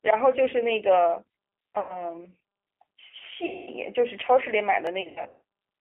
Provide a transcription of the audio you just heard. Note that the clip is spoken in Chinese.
然后就是那个，嗯，西米，就是超市里买的那个，